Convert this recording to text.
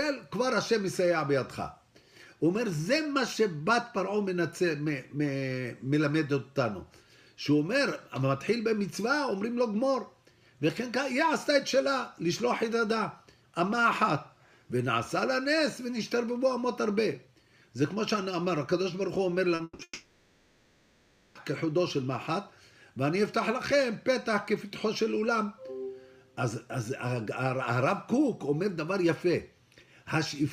כבר השם מסייע בידך. הוא אומר, זה מה שבת פרעה מנצה, מ, מ, מלמד אותנו. שהוא אומר, המתחיל במצווה, אומרים לו גמור. וכן כך, היא עשתה את שלה, לשלוח את ידה, אמה אחת. ונעשה לה נס ונשתרבבו אמות הרבה. זה כמו שאמר, הקדוש ברוך הוא אומר לנו כחודו של מחט, ואני אפתח לכם פתח כפתחו של אולם. אז, אז הרב קוק אומר דבר יפה, השאיפה